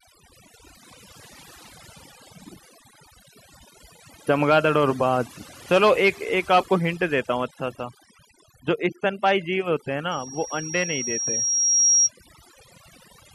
चमगादड़ और बाज चलो एक एक आपको हिंट देता हूँ अच्छा सा जो स्तनपाई जीव होते हैं ना वो अंडे नहीं देते